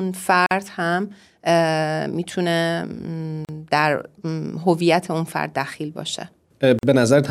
فرد هم میتونه در هویت اون فرد دخیل باشه به نظر